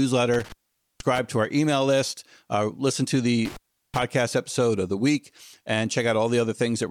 newsletter, to our email list, uh, listen to the podcast episode of the week, and check out all the other things that